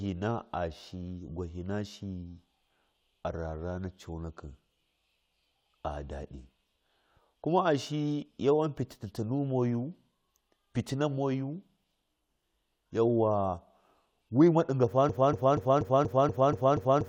gwahi na shiyi arar ana coonakɨ a daɗi kuma ashiyi yawan fitinu moyu fitince moyu yauwa wɨma ɗigafa